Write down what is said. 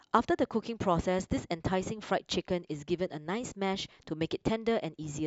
after the cooking process this enticing fried chicken is given a nice mash to make it tender and easier